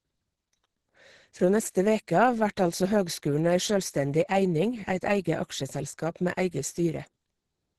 Frå neste veke av vert altså høgskulen ei sjølvstendig eining, eit eige aksjeselskap med eige styre.